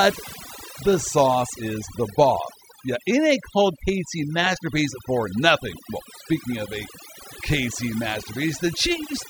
the sauce is the boss. Yeah, in a called KC masterpiece for nothing. Well, speaking of a KC masterpiece, the Chiefs